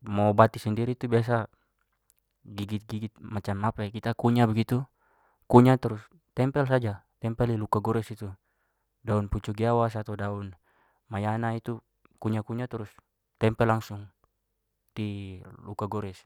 mau obati sendiri itu biasa gigit-gigit macam kita kunya begitu, kunya terus, tempel saja, tempel di luka gores situ. Daun pucuk giawas atau daun mayana itu kunya-kunya terus tempel langsung di luka gores.